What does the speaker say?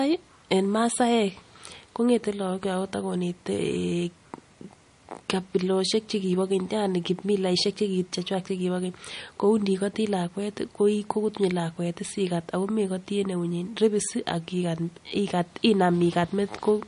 en masaek kongeten lokokwak kotokonete eh kapiloshek chekibo keny yani kimilaishek chekichechwak chekibo keny, kou ndikoti lakwet koi kokutunyi lakwet tii sikat ako nekotii en eunyin ribisi akikat inam ikat metit ko